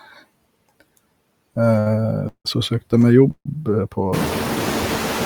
Så søkte jeg meg jobb på